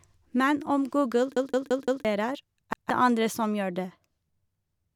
Men om Google ikke manipulerer, er det andre som gjør det.